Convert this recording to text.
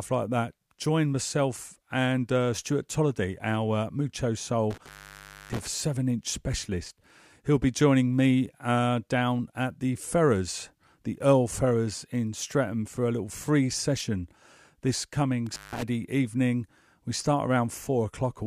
like that, join myself and uh, Stuart Tolliday, our uh, Mucho Soul 7 inch specialist. He'll be joining me uh, down at the Ferrers the Earl Ferrers in Streatham for a little free session this coming Saturday evening. We start around four o'clock,